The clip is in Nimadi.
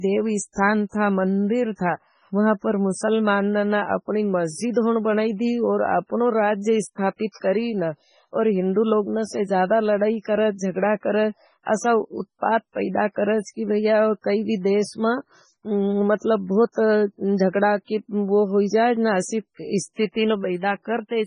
देवि स्थान था मंदीर था। वहाँ पर मुसल्मानना अपनी मस्जी दोन बनाई दी। और अपनो राज्जे इस्ठापित करी न और हिंदू लोगने से जादा लड़ाई करें जगड़ा करें। अशा उत्पात पैड़ा करेंच की भैया काई भी देश में मतलब भोत जगड़ा की वो हो जाये न अशी इस्तिती न पैड़ा करते हैं